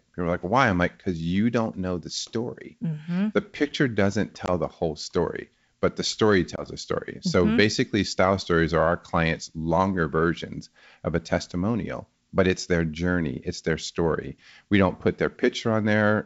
People are like, why? I'm like, because you don't know the story. Mm-hmm. The picture doesn't tell the whole story but the story tells a story. Mm-hmm. So basically, style stories are our clients' longer versions of a testimonial, but it's their journey, it's their story. We don't put their picture on there,